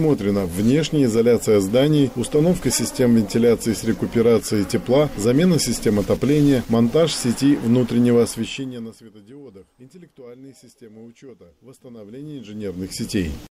предусмотрена внешняя изоляция зданий, установка систем вентиляции с рекуперацией тепла, замена систем отопления, монтаж сети внутреннего освещения на светодиодах, интеллектуальная интеллектуальные системы учета, восстановление инженерных сетей.